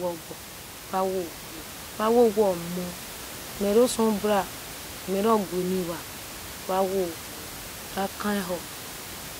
osuwebo we wowo awowo omo merusebua mirogeuwa we womo akihu